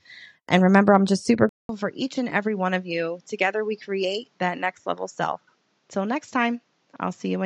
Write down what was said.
And remember, I'm just super grateful for each and every one of you. Together, we create that next level self. Till next time, I'll see you when